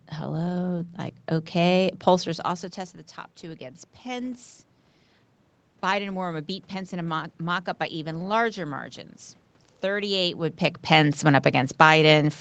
hello, like, okay. Pollsters also tested the top two against Pence. Biden Warma beat Pence in a mock up by even larger margins. 38 would pick Pence when up against Biden.